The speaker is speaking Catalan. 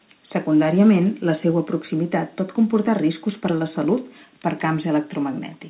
Secundàriament, la seua proximitat pot comportar riscos per a la salut per camps electromagnètics.